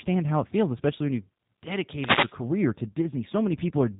understand how it feels, especially when you've dedicated your career to Disney. So many people are